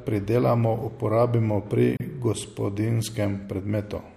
pridelamo, uporabimo pri gospodinjskem predmetu.